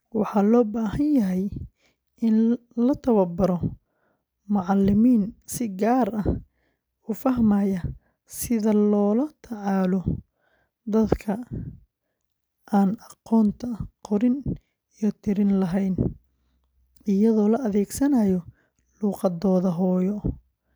Waxaa loo baahan yahay in la tababaro macallimiin si gaar ah u fahmaya sida loola tacaalo dadka aan aqoonta qorin iyo tirin lahayn, iyadoo la adeegsanayo luqadooda hooyo,